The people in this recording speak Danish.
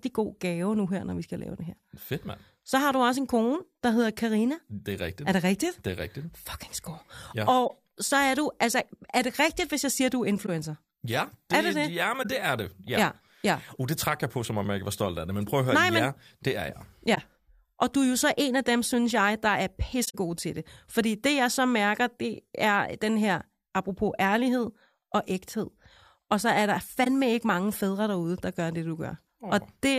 god gave nu her, når vi skal lave det her. Fedt, mand. Så har du også en kone, der hedder Karina. Det er rigtigt. Er det rigtigt? Det er rigtigt. Fucking score. Ja. Og så er du, altså, er det rigtigt, hvis jeg siger, at du er influencer? Ja, det, er det, det? ja men det er det. Ja. ja. ja. Uh, det trak jeg på, som om jeg ikke var stolt af det, men prøv at høre, Nej, men... ja, det er jeg. Ja. Og du er jo så en af dem, synes jeg, der er pissegod til det. Fordi det, jeg så mærker, det er den her, apropos ærlighed og ægthed. Og så er der fandme ikke mange fædre derude, der gør det, du gør. Oh. Og det